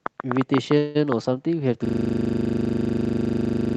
invitation or something we have to